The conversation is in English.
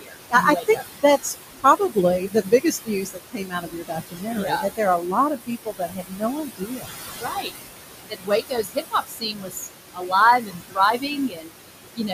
here. In I Waco. think that's probably the biggest news that came out of your documentary yeah. that there are a lot of people that had no idea. Right that Waco's hip hop scene was alive and thriving and you